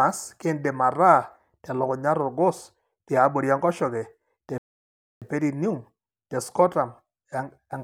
kindim ataa telukunya, tolgos. tiabori enkoshoke, teperineum te scrotum